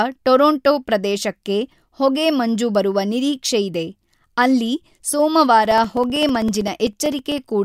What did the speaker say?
ಟೊರೊಂಟೊ-ಪ್ರದೇಶಕ್ಕೆ ಹೊಗೆ ಮಂಜು ಬರುವ ನಿರೀಕ್ಷೆಯಿದೆ, ಅಲ್ಲಿ ಸೋಮವಾರ ಹೊಗೆ ಮಂಜಿನ ಎಚ್ಚರಿಕೆ ಕೂಡ